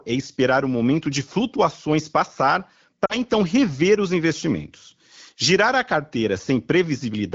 é esperar o momento de flutuações passar para então rever os investimentos. Girar a carteira sem previsibilidade